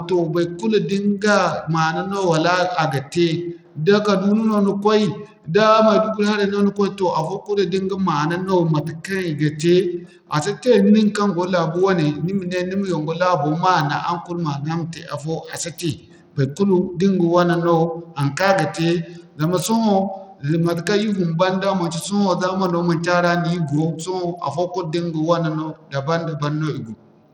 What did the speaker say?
baykulu da ŋga maana no wala a ga tey. Da Kaduna no ni koy, da Maiduguri haray no ni koy toh afookul da ŋga maana no matekaŋ i ga tey. A si te niŋ kaŋ go laabu wane ni ma ney ni ma yoŋgo laabo maana araŋ kulu maana ma tey afoo a si te. Baikulu da ɲga wane no haŋkaŋ a ga te zama sohõ matekaŋ ir fun banda manci sohõ zamano manci a ra no ir go, sohõ afookul da ɲga wane no dabam-dabam no i go.